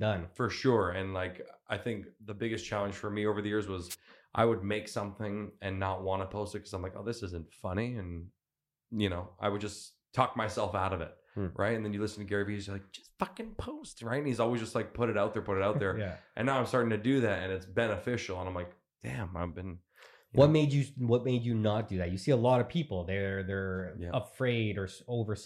done for sure. And like, I think the biggest challenge for me over the years was I would make something and not want to post it because I'm like, oh, this isn't funny. And, you know, I would just talk myself out of it. Hmm. Right. And then you listen to Gary Vee, he's like, just fucking post. Right. And he's always just like, put it out there, put it out there. yeah. And now I'm starting to do that and it's beneficial. And I'm like, damn, I've been what know? made you What made you not do that? You see a lot of people they're they're yeah. afraid or over